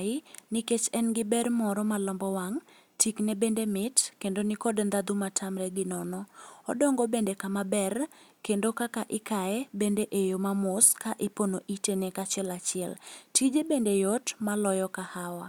nikech en giber moro malombo wang', tikne bende mit kendo nikod ndhadhu ma tamre gi nono. Odongo bende kama ber kendo kaka ikaye, bende eyo mamos ka ipono itene kachiel achiel. Tije bende yot maloyo kahawa.